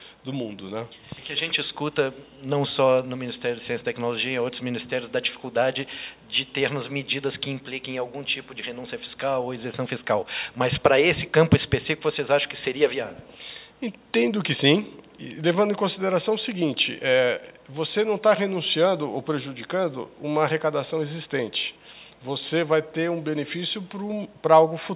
do mundo. Né? É que a gente escuta, não só no Ministério de Ciência e Tecnologia, outros ministérios, da dificuldade de termos medidas que impliquem algum tipo de renúncia fiscal ou isenção fiscal. Mas para esse campo específico, vocês acham que seria viável? Entendo que sim, levando em consideração o seguinte: é, você não está renunciando ou prejudicando uma arrecadação existente. Você vai ter um benefício para algo